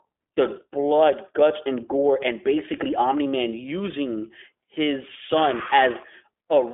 the blood, guts, and gore, and basically Omni Man using his son as a